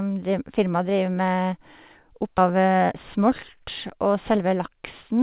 dem drim firmaet driver med oppdrett av smolt og selve laksen.